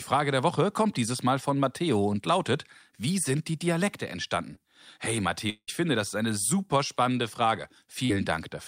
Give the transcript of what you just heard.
Frage der Woche kommt dieses Mal von Matteo und lautet, wie sind die Dialekte entstanden? Hey Matteo, ich finde, das ist eine super spannende Frage. Vielen Dank dafür.